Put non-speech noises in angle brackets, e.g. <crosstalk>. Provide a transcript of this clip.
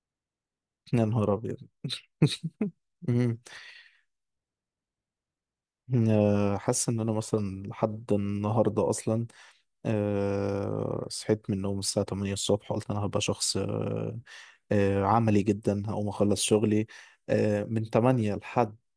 يا نهار أبيض <laughs> أمم. آه، حاسس إن أنا مثلا لحد النهاردة أصلا أه صحيت من النوم الساعة 8 الصبح قلت أنا هبقى شخص أه أه عملي جدا هقوم أخلص شغلي أه من 8 لحد